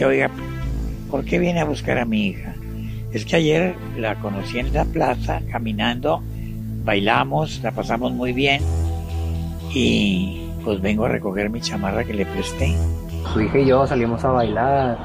oiga, ¿por qué viene a buscar a mi hija? Es que ayer la conocí en la plaza caminando bailamos, la pasamos muy bien y pues vengo a recoger mi chamarra que le presté. Su hija y yo salimos a bailar